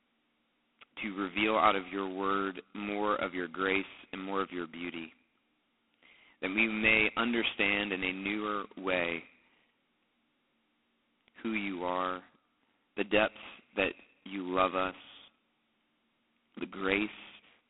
to reveal out of your word more of your grace and more of your beauty that we may understand in a newer way who you are, the depths that you love us, the grace